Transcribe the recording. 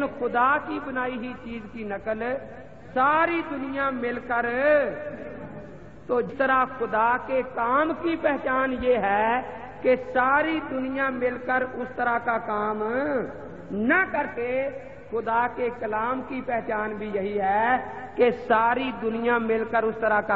خدا کی بنائی ہوئی چیز کی نقل ساری دنیا مل کر تو طرح خدا کے کام کی پہچان یہ ہے کہ ساری دنیا مل کر اس طرح کا کام نہ کر سکے خدا کے کلام کی پہچان بھی یہی ہے کہ ساری دنیا مل کر اس طرح کا